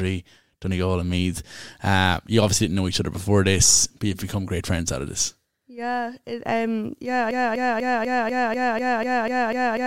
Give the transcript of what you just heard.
Donegal and Meath. Uh, you obviously didn't know each other before this, but you've become great friends out of this. Yeah. It, um. Yeah. I